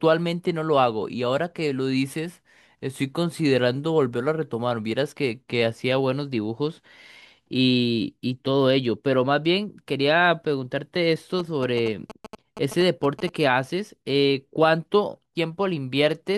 actualmente no lo hago. Y ahora que lo dices, estoy considerando volverlo a retomar. Vieras que, que hacía buenos dibujos y, y todo ello. Pero más bien quería preguntarte esto sobre ese deporte que haces. Eh, ¿cuánto tiempo le inviertes